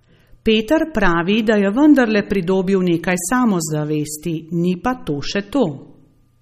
Peter pravi, da je vendarle pridobil nekaj samozavesti, ni pa to še to.